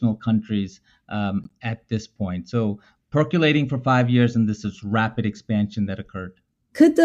countries um, at this point. So, percolating for five years, and this is rapid expansion that occurred. Could the